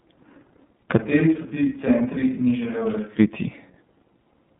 Kateri so ti centri, ni želel razkriti.